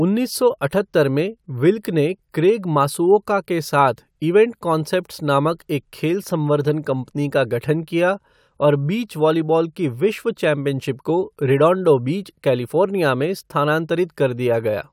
उन्नीस सौ अठहत्तर में, विल्क ने क्रेग मासुओका के साथ इवेंट कॉन्सेप्ट्स नामक एक खेल संवर्धन कंपनी का गठन किया और बीच वॉलीबॉल की विश्व चैम्पियनशिप को रेडोंडो बीच, कैलिफ़ोर्निया में स्थानांतरित कर दिया गया।